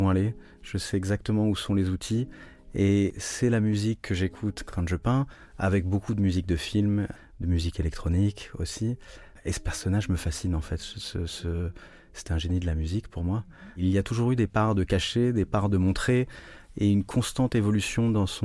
vont aller, je sais exactement où sont les outils, et c'est la musique que j'écoute quand je peins, avec beaucoup de musique de film, de musique électronique aussi. Et ce personnage me fascine en fait. Ce, ce, c'est un génie de la musique pour moi. Il y a toujours eu des parts de cacher, des parts de montrer, et une constante évolution dans